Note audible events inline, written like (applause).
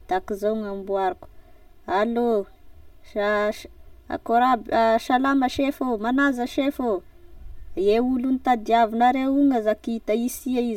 da akoa zao no amboariko: allô zash akory aby (hesitation) salama sefo ô manaza sefo ô e olo nitadiavinareo i ogno aza ky da isia